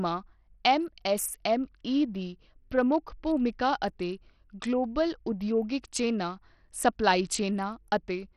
MSME ਦੀ ਪ੍ਰਮੁੱਖ ਭੂਮਿਕਾ ਅਤੇ ਗਲੋਬਲ ਉਦਯੋਗਿਕ ਚੇਨਾਂ, ਸਪਲਾਈ ਚੇਨਾਂ ਅਤੇ